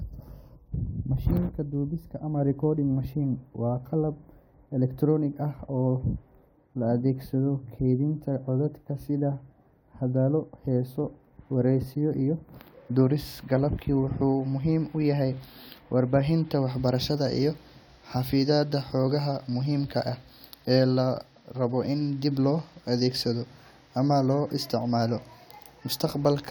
Mashiinka duubista ama recording machine waa qalab elektaroonig ah oo loo adeegsado kaydinta codadka sida hadallo, heeso, wareysiyo, iyo duruus. Qalabkan wuxuu muhiim u yahay warbaahinta, waxbarashada, iyo xafididda xogaha muhiimka ah ee la rabo in dib loo dhageysto ama loo isticmaalo mustaqbalka.